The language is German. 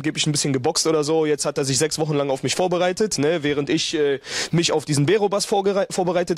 angeblich ein bisschen geboxt oder so. Jetzt hat er sich sechs Wochen lang auf mich vorbereitet, ne? während ich äh, mich auf diesen Berobas vorbereitet